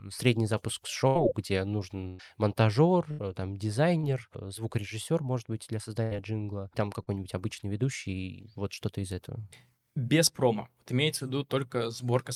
средний запуск шоу, где нужен монтажер, э, там дизайнер, звукорежиссер, может быть, для создания джингла, там какой-нибудь обычный ведущий, вот что-то из этого без промо. Вот имеется в виду только сборка